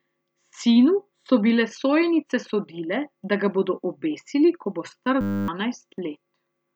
Sinu so bile sojenice sodile, da ga bodo obesili, ko bo star dvanajst let.